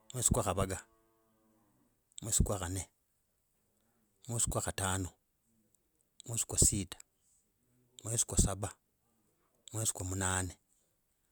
mwezi kwa gavaga. Mwezi kwa khanne, mwezi kwa katano, mwezi kwa sita, mwezi kwa saba, mwezi kwa munane,